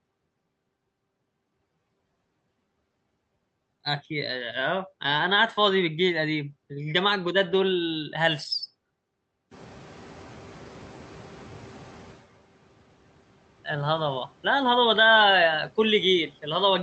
اكيد اه آه، انا قاعد فاضي بالجيل القديم الجماعه الجداد دول هلس الهضبة لا الهضبة ده كل جيل الهضبة